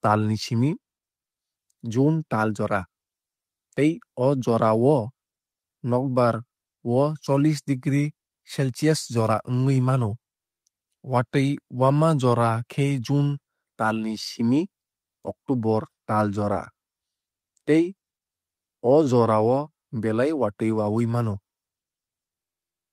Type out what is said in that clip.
tal ni simi june tal jora tei o jara o nokbar o chollish degree celcius jora wngwui mano. Watui wama jora khe june tal ni simi october tal jora tei o jorao belai watui wawui mano.